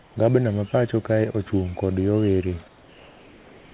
Gabna ma pacho kae ochung kod yowere